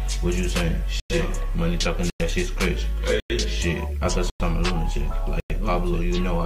what you saying. Shit, money talking that shit's crazy. Shit, I guess I'm a lunatic. Like Pablo, you know I